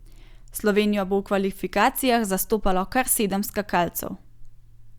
Slovenijo bo v kvalifikacijah zastopalo kar sedem skakalcev.